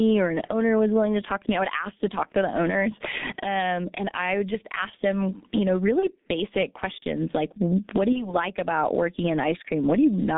me or an owner was willing to talk to me, I would ask to talk to the owners, um, and I would just ask them, you know, really basic questions like, what do like about working in ice cream? What do you not